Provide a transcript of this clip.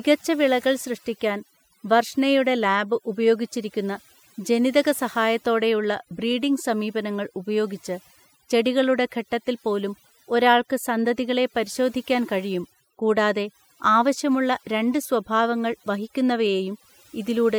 മികച്ച വിളകൾ സൃഷ്ടിക്കാൻ വർഷ്‌നെയുടെ ലാബ് ഉപയോഗിച്ചിരിക്കുന്ന ജനിതക സഹായത്തോടെയുള്ള ബ്രീഡിംഗ് സമീപനങ്ങൾ ഉപയോഗിച്ച് ചെടികളുടെ ഘട്ടത്തിൽ പോലും ഒരാൾക്ക് സന്തതികളെ പരിശോധിക്കാൻ കഴിയും കൂടാതെ ആവശ്യമുള്ള രണ്ട് സ്വഭാവങ്ങൾ വഹിക്കുന്നവയെയും ഇതിലൂടെ